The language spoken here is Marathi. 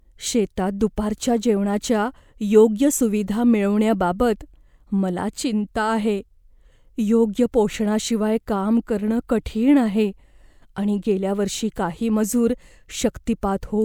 शेतात दुपारच्या जेवणाच्या योग्य सुविधा मिळवण्याबाबत मला चिंता आहे. योग्य पोषणाशिवाय काम करणं कठीण आहे आणि गेल्या वर्षी काही मजूर शक्तिपात